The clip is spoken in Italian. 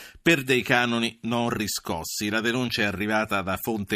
per dei canoni non riscossi. La denuncia è arrivata da fonte